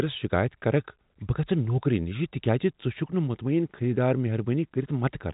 شکایت کرکھ، بہٕ گژھٕ نوکری نِش تکیاز ژٕ چھکھ نہٕ مطمین خریٖدار مہربٲنی کٔرتھ متہ کر